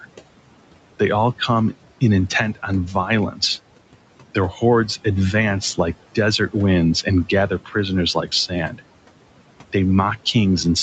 They all come in intent on violence. Their hordes advance like desert winds and gather prisoners like sand. They mock kings and